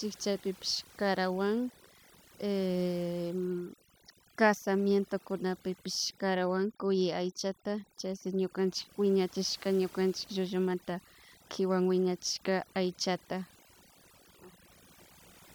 chaypipish karawan casamiento kunan pipish karawan kuy aychata chay ñukanchik puñiachishka ñukanchik llullumanta kiwanwiña chishka aychata